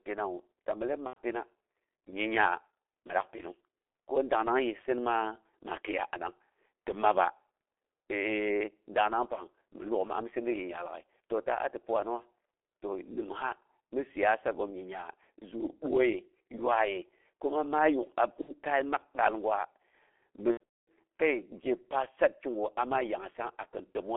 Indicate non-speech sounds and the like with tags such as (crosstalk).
pihawu, ta millom pina, nyingnya min lak pinung. ko angnang yissin maa maa kwiya anang, tinn maba (hesitation) dangnang pang mi ləog'om amsizim nyingnya lagai to ta a ti piwanuwa? Nimsa mi siyasagom nyingnya zu boiye, yuaiye, kuma maa yak a ɓungkai maa daal gwa mi pi kəi gye nasarkigu ama yangngasang akim təmongnget